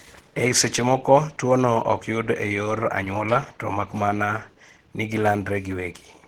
Ei sechemoko, tuo no okyud ee yor anyuola to mak mana ni gilandre giwegi